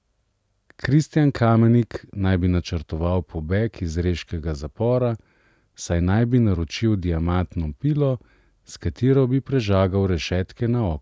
Kristijan Kamenik naj bi načrtoval pobeg iz reškega zapora, saj naj bi naročil diamantno pilo, s katero bi prežagal rešetke na